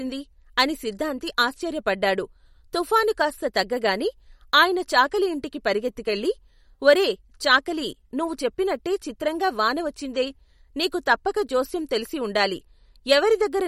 అని సిద్ధాంతి ఆశ్చర్యపడ్డాడు, తుఫాను కాస్త తగ్గగానే, ఆయన చాకలి ఇంటికి పరిగెత్తికెళ్లి, ఒరేయ్, చాకలి నువ్వు చెప్పినట్టే చిత్రంగా వాన వచ్చిందే, నీకు తప్పక జోస్యం తెలిసి ఉండాలి, ఎవరిదగ్గర